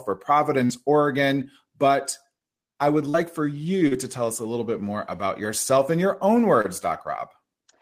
for Providence, Oregon. But I would like for you to tell us a little bit more about yourself in your own words, Doc Rob.